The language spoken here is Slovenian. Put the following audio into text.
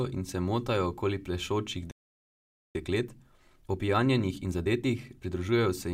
in se motajo okoli plešočih deklet, opijanjenih in zadetih, pridružujejo se